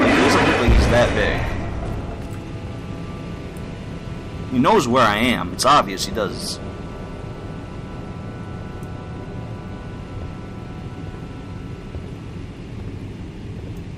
he doesn't look like he's that big. He knows where I am. It's obvious he does.